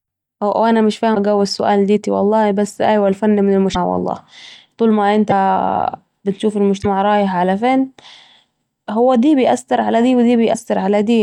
هو أنا مش فاهمه قوي السؤال ديتي والله ، بس ايوة الفن من المجتمع والله طول ما أنت بتشوف المجتمع رايح علي فين، هو دي بيأثر على دي و دي بيأثر علي دي